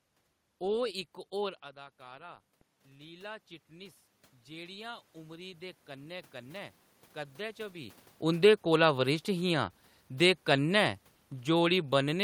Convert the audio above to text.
ओह्‌‌ इक होर अदाकारा लीला चिटनिस, जेह्‌‌ड़ियां उमरी दे कन्नै-कन्नै कद्दै च बी उंʼदे कोला वरिश्ठ हियां, दे कन्नै जोड़ी बनने